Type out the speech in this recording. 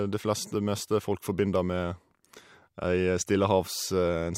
det fleste meste folk forbinder med ei stillehavs en